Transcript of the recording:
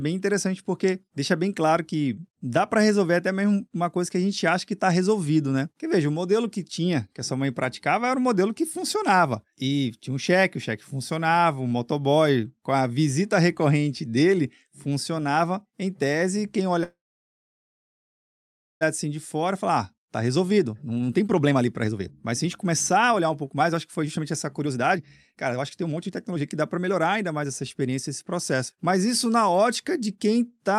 bem interessante porque deixa bem claro que dá para resolver até mesmo uma coisa que a gente acha que está resolvido, né? Porque veja, o modelo que tinha, que a sua mãe praticava, era um modelo que funcionava. E tinha um cheque, o cheque funcionava, o motoboy, com a visita recorrente dele, funcionava. Em tese, quem olhar assim de fora, falar, ah, tá resolvido. Não, não tem problema ali para resolver. Mas se a gente começar a olhar um pouco mais, eu acho que foi justamente essa curiosidade. Cara, eu acho que tem um monte de tecnologia que dá para melhorar ainda mais essa experiência, esse processo. Mas isso na ótica de quem está